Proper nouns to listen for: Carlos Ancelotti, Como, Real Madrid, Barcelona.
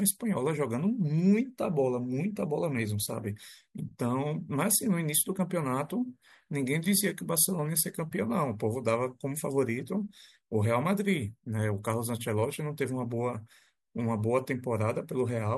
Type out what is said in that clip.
espanhola, jogando muita bola, muita bola mesmo, sabe? Então, mas assim, no início do campeonato, ninguém dizia que o Barcelona ia ser campeão, não. O povo dava como favorito o Real Madrid, né? O Carlos Ancelotti não teve uma boa, uma boa temporada pelo Real